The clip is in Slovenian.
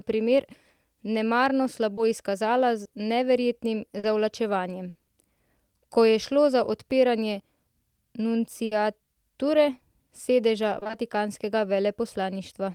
primer nemarno slabo izkazala z neverjetnim zavlačevanjem, ko je šlo za odpiranje nunciature, sedeža vatikanskega veleposlaništva.